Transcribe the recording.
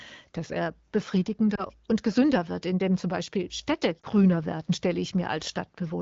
dass er befriedigender und gesünder wird, indem zum Beispiel Städte grüner werden, stelle ich mir als Stadtbewohnerin